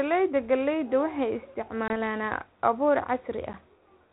Beeralayda galleyda waxay isticmaalaan abuur casri ah.